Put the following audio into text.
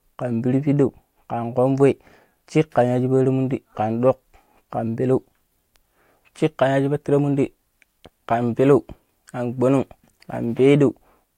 kan pirbidau, ƙan ƙonvoi, sheekkanyagiparanmundi, ƙan ɗok, ƙan peleu, sheekkanyagipatranmundi, ƙan peleu, kan gbonong, kan peeɗou,